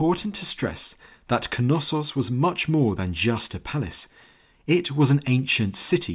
important to stress that Knossos was much more than just a palace. It was an ancient city,